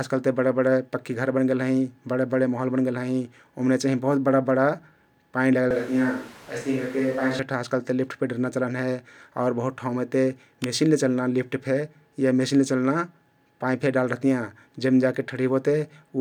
आजकाल्ह ते बडे बडे पक्की घर बनगेल हँइ बडे बडे महोल बनगेल हँइ ओमने चाहिं बहुत बडा बडा पाइँ डारल रहतियाँ । हइस्तहिं करके पाइँ सट्हा आजकाल्ह ते लिफ्ट डर्ना चलन हे आउर बहुत ठाउँमे ते मेसिनले चल्ना लिफ्ट फे या मेसिनले चल्ना पाइँ फे डारल रहतियाँ जेम्ने जाके ठरहिबो ते उ